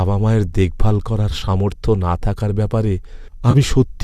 বাবা মায়ের দেখভাল করার সামর্থ্য না থাকার ব্যাপারে আমি সত্যিই